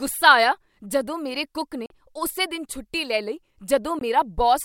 ਗੁੱਸਾ ਆਇਆ ਜਦੋਂ ਮੇਰੇ ਕੁੱਕ ਨੇ ਉਸੇ ਦਿਨ ਛੁੱਟੀ ਲੈ ਲਈ ਜਦੋਂ ਮੇਰਾ ਬੌਸ